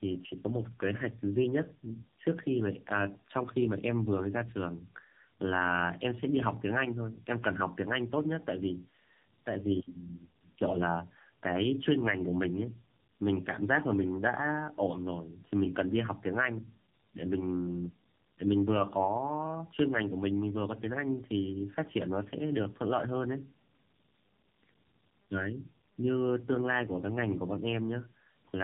thì chỉ có một kế hoạch duy nhất trước khi mà à, trong khi mà em vừa mới ra trường là em sẽ đi học tiếng Anh thôi em cần học tiếng Anh tốt nhất tại vì tại vì kiểu là cái chuyên ngành của mình ấy mình cảm giác là mình đã ổn rồi thì mình cần đi học tiếng Anh để mình để mình vừa có chuyên ngành của mình mình vừa có tiếng Anh thì phát triển nó sẽ được thuận lợi hơn ấy đấy như tương lai của cái ngành của bọn em nhá là